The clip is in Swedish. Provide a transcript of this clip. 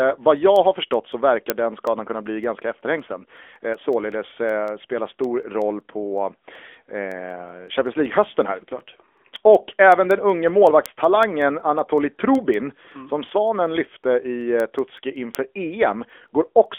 eh, vad jag har förstått så verkar den skadan kunna bli ganska efterhängsen. Eh, således spela stor roll på Champions League-hösten här. Såklart. Och även den unge målvaktstalangen Anatoli Trubin, mm. som Svanen lyfte i Tutski inför EM, går också